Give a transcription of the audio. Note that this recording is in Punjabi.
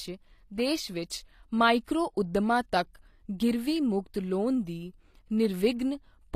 ਦੇਸ਼ ਵਿੱਚ ਮਾਈਕਰੋ ਉੱਦਮਾਂ ਤੱਕ ਗਿਰਵੀ ਮੁਕਤ ਲੋਨ ਦੀ ਨਿਰਵਿਘਨ